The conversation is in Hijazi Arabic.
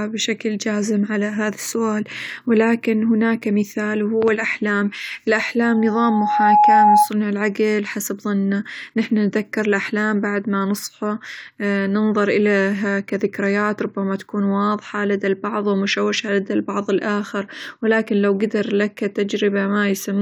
بشكل جازم على هذا السؤال، ولكن هناك مثال وهو الأحلام، الأحلام نظام محاكاة من صنع العقل حسب ظننا، نحنا نتذكر الأحلام بعد ما نصحى ننظر إليها كذكريات ربما تكون واظحة لدى البعظ، ومشوشة لدى البعظ الآخر، ولكن لو قدر لك تجربة ما يسمونه